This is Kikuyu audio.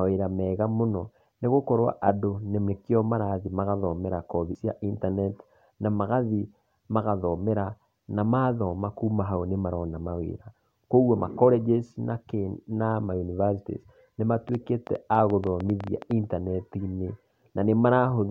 mega mũno, nĩgũkorwo andũ nĩkĩo marathiĩ magathomera, kothi cia intaneti na magathiĩ magathomera, na mathoma kuuma na hau nĩ marona mawĩra. Koguo ma colleges nakĩĩ, ma university, nĩ matuĩkĩte agũthomithia intaneti-inĩ. Na nĩ marahũthĩria